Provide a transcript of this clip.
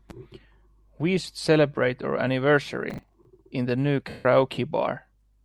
We should celebrate our anniversary in the new karaoke bar.